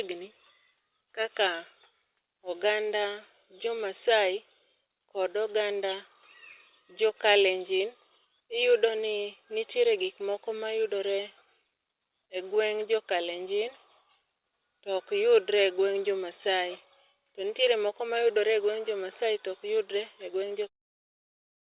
kaka oganda jomaasai kod oganda jokalenjin iyudo ni nitiere gikmoko mayudore e gweng' jokalenjin to okyudre e gweng' jomaasai to ntiere moko mayudre e gweng' jomaasi to okyudre e gweng' jokalenjin,